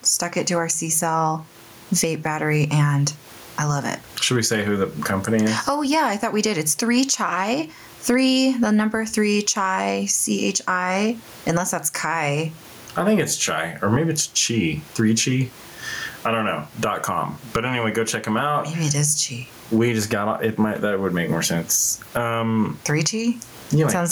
stuck it to our C cell vape battery and I love it. Should we say who the company is? Oh yeah, I thought we did. It's Three Chai. Three, the number three Chai, C H I. Unless that's Kai. I think it's Chai, or maybe it's Chi. Three Chi. I don't know. Dot com. But anyway, go check them out. Maybe it is Chi. We just got it. Might that would make more sense. Um, three Chi. Yeah, like, sounds